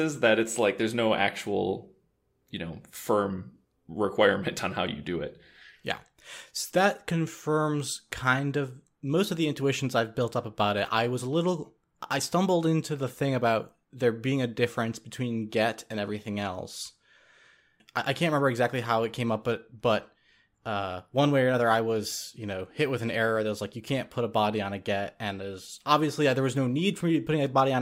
that it's like there's no actual, you know, firm requirement on how you do it. Yeah. So that confirms kind of most of the intuitions I've built up about it. I was a little, I stumbled into the thing about there being a difference between get and everything else. I, I can't remember exactly how it came up, but, but uh, one way or another, I was, you know, hit with an error that was like, you can't put a body on a get. And there's obviously uh, there was no need for me putting a body on